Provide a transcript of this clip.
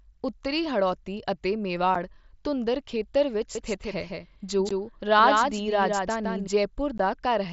ਉੱਤਰੀ ਹੜੌਤੀ ਅਤੇ ਮੇਵਾੜ ਧੁੰਦਰ ਖੇਤਰ ਵਿੱਚ ਸਥਿਤ ਹੈ, ਜੋ ਰਾਜ ਦੀ ਰਾਜਧਾਨੀ ਜੈਪੁਰ ਦਾ ਘਰ